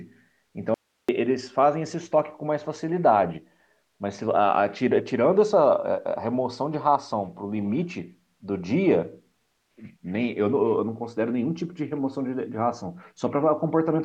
Então, e- eles fazem esse estoque com mais facilidade. Mas se- a- a- tira- tirando essa a- a remoção de ração para o limite do dia, nem, eu, não- eu não considero nenhum tipo de remoção de, de ração, só para comportamento